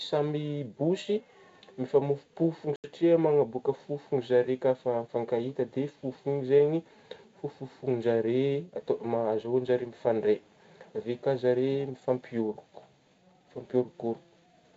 samy bosy mifamofompofogny satria manaboaka fofogny zare ka fa mifankahita fofogny zagny fofofogny zare atao ma ahazoan'ny zare mifandray avy e ka zaze mifampihoroko mifampihorokoroko.